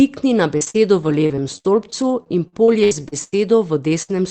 Klikni na besedo v levem stolpcu in polje z besedo v desnem